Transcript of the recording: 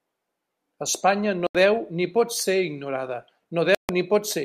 Espanya no deu ni pot ser ignorada, no ni pot ser